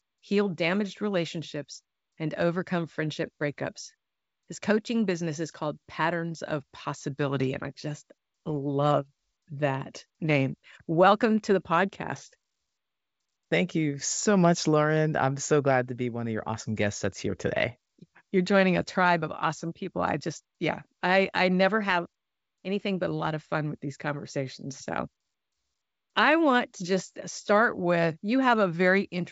heal damaged relationships, and overcome friendship breakups. His coaching business is called Patterns of Possibility. And I just love that name. Welcome to the podcast. Thank you so much, Laurin. I'm so glad to be one of your awesome guests that's here today. You're joining a tribe of awesome people. I just, yeah, I, I never have anything but a lot of fun with these conversations. So I want to just uh, start with you have a very